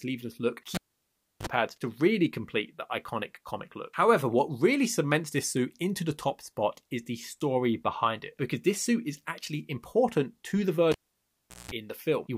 sleeveless look, pads to really complete the iconic comic look. However, what really cements this suit into the top spot is the story behind it, because this suit is actually important to the version in the film. He